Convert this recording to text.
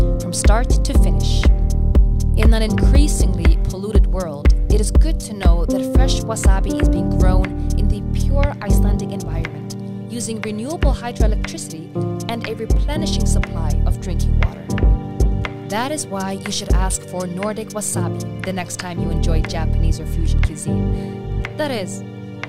from start to finish. In an increasingly polluted world, it is good to know that fresh wasabi is being grown in the pure Icelandic environment using renewable hydroelectricity and a replenishing supply of drinking water. That is why you should ask for Nordic wasabi the next time you enjoy Japanese or fusion cuisine. That is,